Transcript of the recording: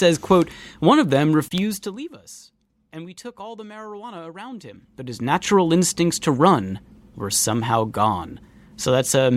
says, quote, "One of them refused to leave us, and we took all the marijuana around him, but his natural instincts to run were somehow gone." So that's uh,